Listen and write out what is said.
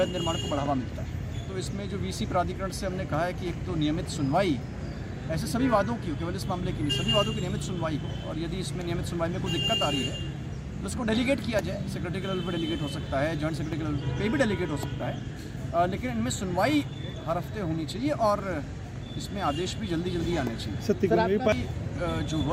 अवैध निर्माण को बढ़ावा मिलता है तो इसमें जो वीसी प्राधिकरण से हमने कहा है कि एक तो नियमित सुनवाई ऐसे सभी वादों की केवल इस मामले की नहीं सभी वादों की नियमित सुनवाई हो और यदि इसमें नियमित सुनवाई में कोई दिक्कत आ रही है तो उसको डेलीगेट किया जाए सेक्रेटरी के लेवल पर डेलीगेट हो सकता है जॉइंट सेक्रेटरी के लेवल पर भी डेलीगेट हो सकता है लेकिन इनमें सुनवाई हर हफ्ते होनी चाहिए और इसमें आदेश भी जल्दी जल्दी आने चाहिए जो